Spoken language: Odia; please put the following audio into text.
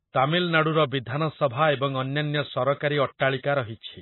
ତାମିଲନାଡୁର ବିଧାନସଭା ଏବଂ ଅନ୍ୟାନ୍ୟ ସରକାରୀ ଅଟ୍ଟାଳିକା ରହିଛି ।